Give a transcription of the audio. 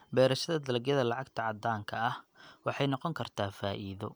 Beerashada dalagyada lacagta caddaanka ah waxay noqon kartaa faa'iido.